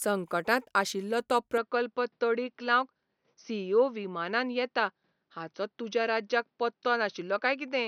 संकटांत आशिल्लो तो प्रकल्प तडीक लावंक सी. ई. ओ. विमानान येता हाचो तुज्या राज्याक पत्तो नाशिल्लो काय कितें?